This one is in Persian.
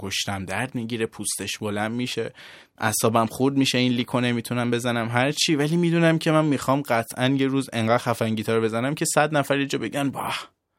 انگشتم درد میگیره پوستش بلند میشه اعصابم خورد میشه این لیکو نمیتونم بزنم هر چی ولی میدونم که من میخوام قطعا یه روز انقدر خفن گیتار بزنم که صد نفر اینجا بگن باه